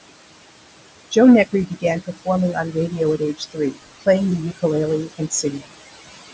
Joe Negri began performing on radio at age three, playing the ukulele and singing.